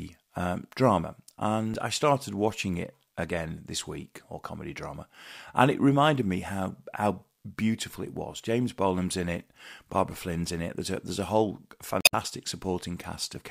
um, drama. And I started watching it again this week, or comedy drama. And it reminded me how, how beautiful it was. James Bolam's in it, Barbara Flynn's in it. There's a there's a whole fantastic supporting cast of